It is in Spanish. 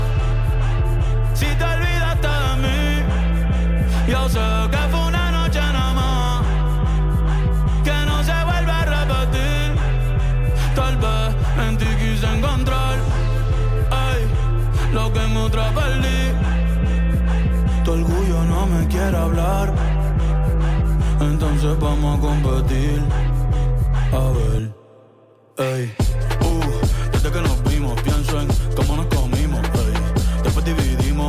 vamos a competir. A ver, ey. Uh, desde que nos vimos, pienso en cómo nos comimos, ey. Después dividimos